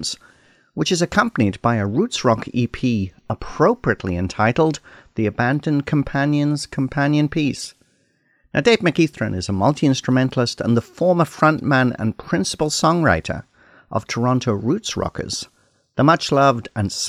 which is accompanied by a roots rock EP appropriately entitled The Abandoned Companions Companion Piece. Now, Dave McEachran is a multi instrumentalist and the former frontman and principal songwriter of Toronto roots rockers, the much loved and